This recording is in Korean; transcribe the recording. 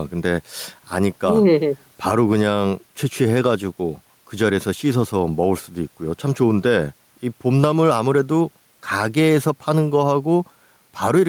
근데 아니까 네. 바로 그냥 채취해가지고 그 자리에서 씻어서 먹을 수도 있고요. 참 좋은데 이 봄나물 아무래도 가게에서 파는 거하고 바로